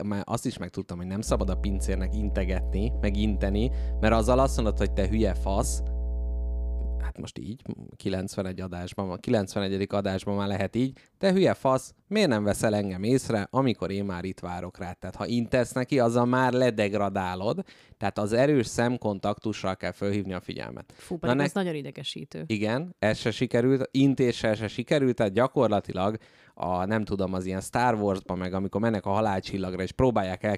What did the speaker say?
már azt is megtudtam, hogy nem szabad a pincérnek integetni, meg inteni, mert azzal azt mondod, hogy te hülye fasz, hát most így, 91 adásban, 91. adásban már lehet így, te hülye fasz, miért nem veszel engem észre, amikor én már itt várok rá? Tehát ha intesz neki, azzal már ledegradálod, tehát az erős szemkontaktussal kell fölhívni a figyelmet. Fú, pedig Na, ez ne... nagyon idegesítő. Igen, ez se sikerült, intéssel se sikerült, tehát gyakorlatilag a, nem tudom, az ilyen Star wars ban meg, amikor mennek a halálcsillagra, és próbálják